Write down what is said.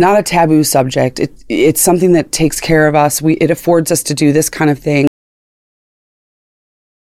not a taboo subject. It, it's something that takes care of us. We, it affords us to do this kind of thing